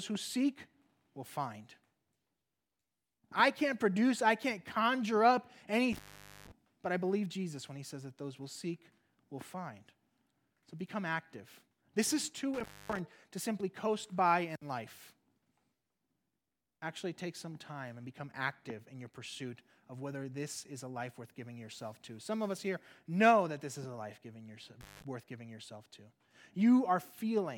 who seek will find. I can't produce, I can't conjure up anything, but I believe Jesus when he says that those will seek will find. So become active. This is too to simply coast by in life. Actually, take some time and become active in your pursuit of whether this is a life worth giving yourself to. Some of us here know that this is a life giving yourself, worth giving yourself to. You are feeling